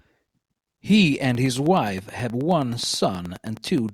He and his wife have one son and two